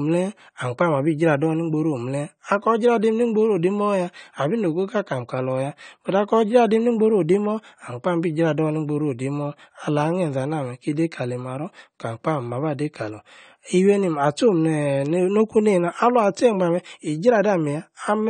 ahm-kpah mabi-jrador ni-gboro-omleeh. akor j̄radīm ni-gboro-odimor-yah. abi-no-go-go ah-kam-kalor-yah. but akor jradim ni-gboro-odimor. ahm-kpa bi-jrador ni-gboro-odimor alah-hne-enȝa-na-meh. ki-dei-kali-maror. kam-kpa. maba dei-kalor. iwiemim ah-tcho'm neeeh noh-ku-neina alvan tchei-gbah-meh. ijradami-yah.